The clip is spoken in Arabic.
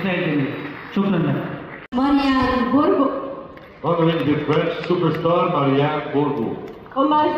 شفاء الجميع شكرا لك ماريان بوربو Honoring the French superstar Marianne Bourbeau. Hommage